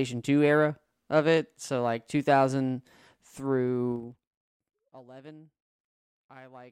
Two era of it. So like 2000 through 11. I like.